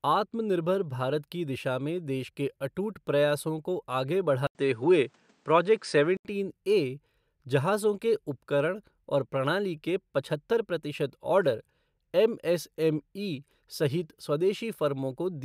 आत्मनिर्भर भारत की दिशा में देश के अटूट प्रयासों को आगे बढ़ाते हुए प्रोजेक्ट सेवेंटीनए जहाजों के उपकरण और प्रणाली के पतहत्तर प्रतिशत order M S M E सहित स्वदेशी फर्मों को